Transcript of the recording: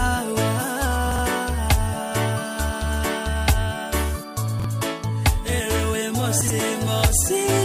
Mosi, mosi,